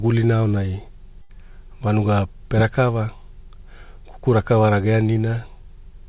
magulina aonai kuku rakavara geanina